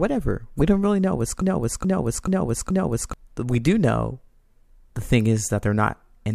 whatever. We don't really know what's going we do know the thing is that they're not